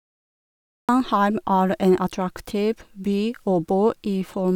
Trondheim er en attraktiv by å bo i for